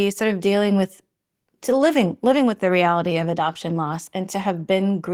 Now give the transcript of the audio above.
sort of dealing with, to living, living with the reality of adoption loss and to have been